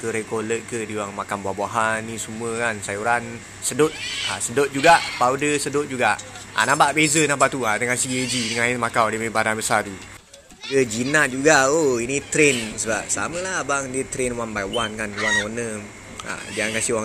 ke recolor ke dia orang makan buah-buahan ni semua kan. Sayuran sedut. Ha, sedut juga. Powder sedut juga. Ha, nampak beza nampak tu ha, dengan CAG dengan air makau dia punya badan besar tu. Dia jinak juga oh ini train sebab sama lah abang dia train one by one kan one owner ha, ah, Jangan kasi orang